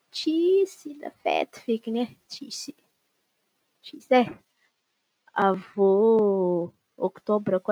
somary tsisy tsisy fety meky